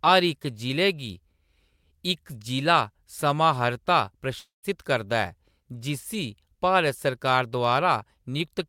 हर इक जिले गी इक जिʼला समाहर्ता प्रशासित करदा ऐ, जिस्सी भारत सरकार द्वारा नियुक्त